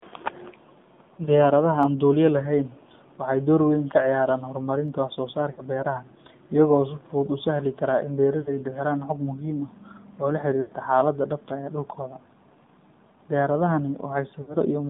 Diyaradaha an duliyaha lehen waxy dor wen kaciyaraan wax sosarka beraha iyado si ficaan usahli kar inay helaan hoog muxiim ah oo laharirta halada dabta ah ee dulka, diyaradahani waxay